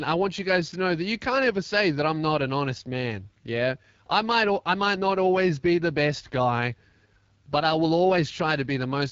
I want you guys to know that you can't ever say that I'm not an honest man. Yeah, I might, I might not always be the best guy, but I will always try to be the most